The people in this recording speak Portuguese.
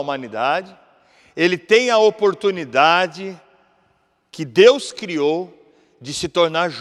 humanidade, ele tem a oportunidade que Deus criou de se tornar